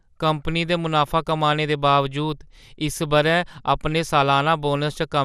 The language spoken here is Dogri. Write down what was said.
कंपनी दे मुनाफा कमाने दे बावजूद, इस बʼरै अपने सलाना बोनस च